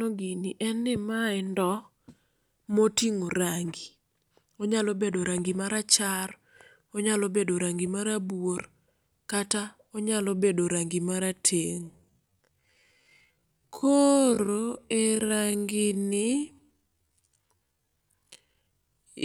gini en ni mae ndoo motingo rangi. onyalo bedo rangi mara char, onyalo bedo rangi mara buor kata onyalo bedo rangi mara teng'.Koro erangini